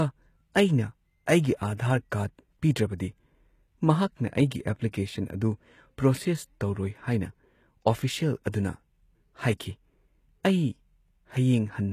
ꯑꯩꯅ ꯑꯩꯒꯤ ꯑꯥꯙꯥꯔ ꯀꯥꯔꯗ ꯄꯤꯗ꯭ꯔꯕꯗꯤ ꯃꯍꯥꯛꯅ ꯑꯩꯒꯤ ꯑꯦꯄ꯭ꯂꯤꯀꯦꯁꯟ ꯑꯗꯨ ꯄ꯭ꯔꯣꯁꯦꯁ ꯇꯧꯔꯣꯏ ꯍꯥꯏꯅ ꯑꯣꯐꯤꯁꯤꯌꯦꯜ ꯑꯗꯨꯅ ꯍꯥꯏꯈꯤ꯫ ꯑꯩ ꯍꯌꯦꯡ ꯍꯟꯅ